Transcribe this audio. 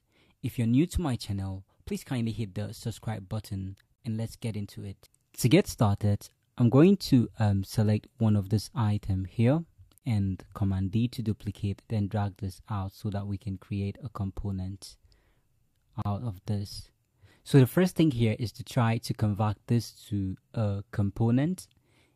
If you're new to my channel, please kindly hit the subscribe button and let's get into it. To get started, I'm going to um, select one of this item here and command D to duplicate then drag this out so that we can create a component out of this. So the first thing here is to try to convert this to a component